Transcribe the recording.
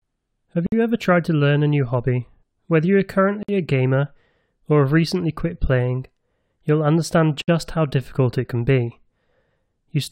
Have you ever tried to learn a new hobby? Whether you are currently a gamer or have recently quit playing, you'll understand just how difficult it can be. You